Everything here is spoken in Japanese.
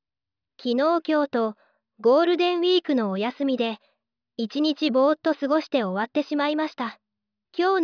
昨日今日とゴールデンウィークのお休みで、一日ぼーっと過ごして終わってしまいました。今日